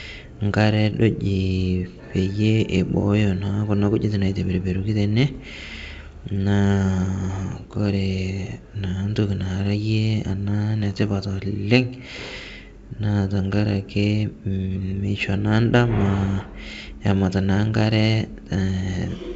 nkaare doo ejii peiye ebooyo naa kuna nkujiit naiteperperorii tene, naa kore naa ntokii naa iyee ana naa netipaat oleng naa tang'araki meishoo naa ndaama emuut naa nkaare ee